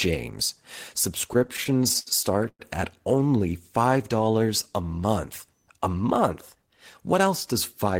James. Subscriptions start at only $5 a month. A month! What else does